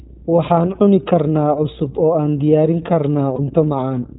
Waxaan cuni karnaa cusub oo aan diyaarin karnaa cunto macaan.